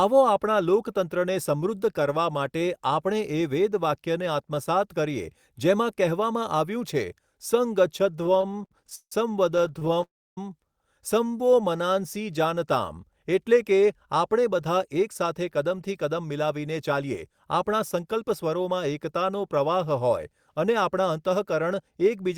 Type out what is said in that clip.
આવો આપણા લોકતંત્રને સમૃદ્ધ કરવા માટે આપણે એ વેદવાક્યને આત્મસાત કરીએ જેમાં કહેવામાં આવ્યું છે સંગચ્છધ્વં સંવદધ્વં સં વો મનાંસિ જાનતામ એટલે કે આપણે બધા એક સાથે કદમથી કદમ મિલાવીને ચાલીએ, આપણા સંકલ્પ સ્વરોમાં એકતાનો પ્રવાહ હોય અને આપણા અંતઃકરણ એકબીજા